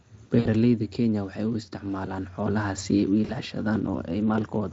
Beeralayda Kenya waxay u isticmaalaan xoolaha si ay u ilaashadaan oo ay maalkooda